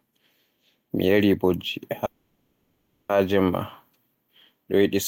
mi yaari bojji haa jemma, ɗoyɗi